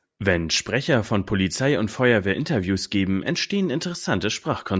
Wenn Sprecher von Polizei und Feuerwehr Interviews geben, entstehen interessante